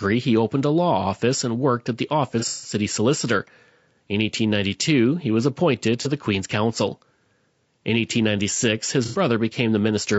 he opened a law office and worked at the office of the city solicitor. In 1892, he was appointed to the Queen's Counsel. In 1896, his brother became the Minister